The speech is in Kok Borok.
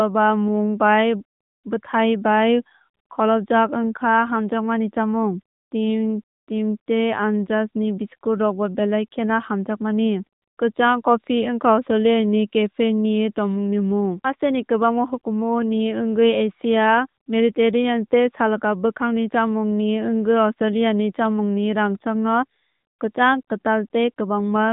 mwng bai bwthai bai kholobjak wngkha hamjakmani chamung. Tim tei Anzac ni biscuit rok bo belai kheno hamjakmani. Kwchang coffee wngkha australia ni café ni tongmung ni mung. Hasteni kwbangma hukumu ni wngwi asia mediterranean tei salka bwkhak ni chamung ni wngwi Australia ni chamung ni rangchak no kwthang kwtal tei kwbangma